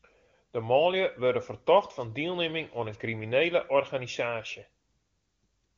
De manlju wurde fertocht fan dielnimming oan in kriminele organisaasje.